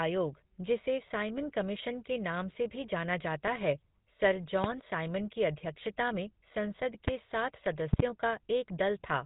आयोग, जिसे Simon commission के नाम से भी जाना जाता है, सर जॉन साइमन की अध्यक्षता में संसद के सात सदस्यों का एक दल था।